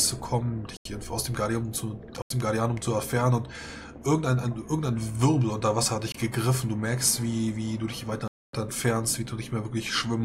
zu kommen, dich aus dem Guardianum zu, aus dem Guardianum zu erfahren und irgendein, ein, irgendein Wirbel unter Wasser hat dich gegriffen. Du merkst, wie, wie du dich weiter weiter entfernst, wie du nicht mehr wirklich schwimmen